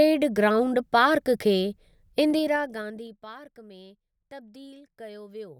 Parade ground park खे Indira Gandhi park में तब्दील कयो वियो।